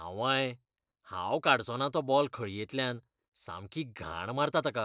आंवंय, हांव काडचोना तो बॉल खळयेंतल्यान. सामकी घाण मारता ताका.